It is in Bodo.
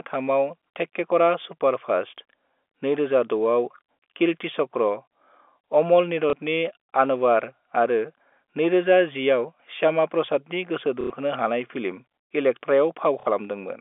आव थेक्केकरा सुपारफास्ट, 2006 आव कीर्तिचक्र, अमल नीरदनि आनवार आरो 2010 आव श्यामाप्रसादनि गोसोदुंहोनो हानाय फिल्म इलेक्ट्रायाव फाव खालामदोंमोन।